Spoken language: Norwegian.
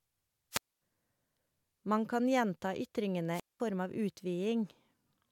Man kan gjenta ytringene form av utviding.